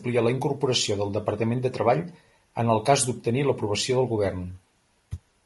establia la incorporació del Departament de Treball en el cas d'obtenir l'aprovació del Govern.